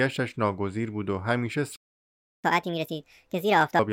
بازگشتش ناگزیر بود و همیشه ساعتی می رسید که زیر آفتاب یا